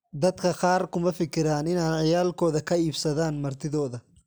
Dadka kaar kumafikiran inan ciyalkodha kaiibsadhan martidhodha.